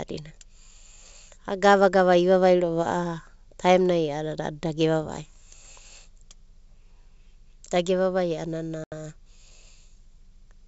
a'adina. A'a gava gava ivavai ro'ava a'a taemnai a'adada da gevavai. Da gevavai a'anana